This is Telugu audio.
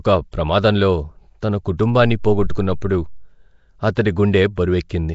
ఒక ప్రమాదంలో తన కుటుంబాన్ని పోగొట్టుకునప్పుడు అతడి గుండె బరువెక్కింది.